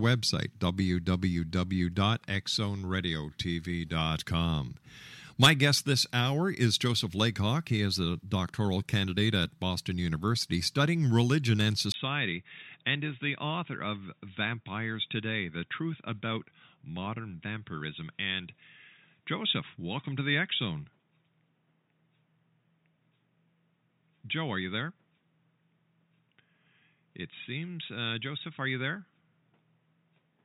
website www.xzoneradiotv.com. My guest this hour is Joseph Laycock. He is a doctoral candidate at Boston University studying religion and society and is the author of Vampires Today The Truth About Modern Vampirism. And Joseph, welcome to the X Zone. Joe, are you there? It seems, uh, Joseph, are you there?